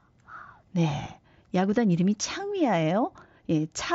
네. 야구단 이름이 창미야예요. 예,